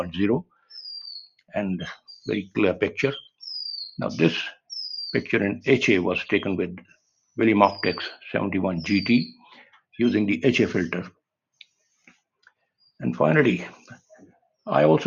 and very clear picture. Now this picture in HA was taken with William Optics 71 GT using the HA filter. And finally, I also